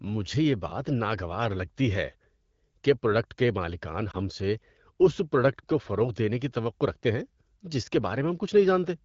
مجھے یہ بات ناگوار لگتی ہے کہ پروڈکٹ کے مالکان ہم سے اس پروڈکٹ کو فروغ دینے کی توقع رکھتے ہیں جس کے بارے میں ہم کچھ نہیں جانتے۔